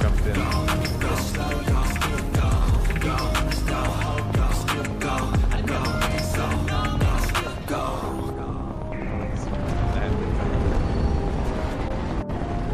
Jumped in.